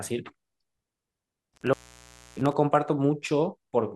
Brasil. comparto mucho por